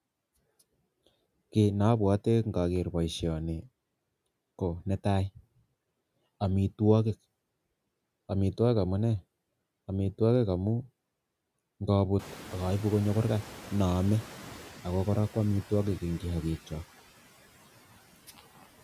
Kiy ne abwati ngager boisioni ko, Netai amitwogik, amitwogik amu nee? Amitwogik amu ngabut ak aibu konyo kurgat noome ako kora ko amitwogik eng kiyakiknyok.